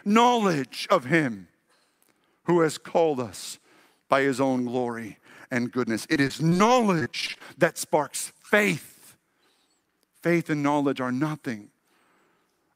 knowledge of Him who has called us by His own glory and goodness. It is knowledge that sparks faith. Faith and knowledge are nothing